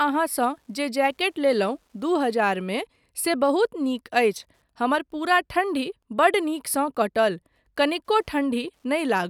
अहाँसँ जे जैकेट लेलहुँ दू हजारमे से बहुत नीक अछि, हमर पूरा ठण्डी बड्ड नीकसँ कटल, कनिको ठण्डी नहि